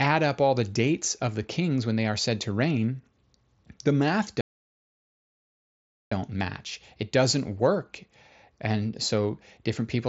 add up all the dates of the kings when they are said to reign, the math does don't match. It doesn't work. And so different people